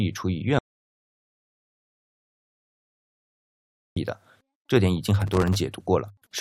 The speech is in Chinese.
益除以愿比的。这点已经很多人解读过了，生